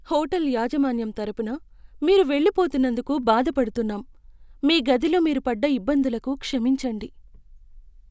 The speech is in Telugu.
హోటల్ యాజమాన్యం తరపున, మీరు వెళ్లిపోతున్నందుకు బాధ పడుతున్నాం, మీ గదిలో మీరు పడ్డ ఇబ్బందులకు క్షమించండి.